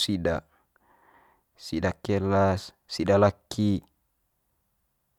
sida. Sida kelas, sida laki